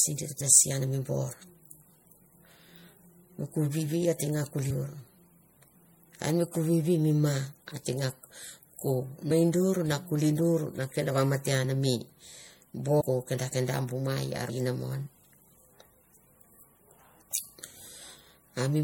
nga kulidur. an mi kuvivi mi ma a te nga ko dur na kul dur na kuli dur na kendvamate mi bor ko kenda kenda bu mai i aron inamon a mi